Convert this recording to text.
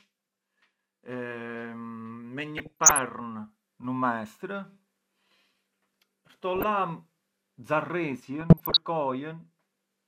me një pern numestr, këto lamë xarrisjën, fërkojën